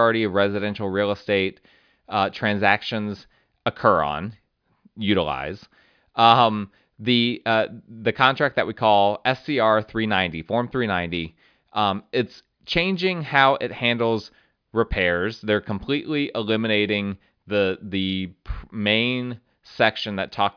majority of residential real estate uh, transactions occur on, utilize, um, the uh, the contract that we call SCR 390, Form 390, um, it's changing how it handles repairs. They're completely eliminating the the main section that talked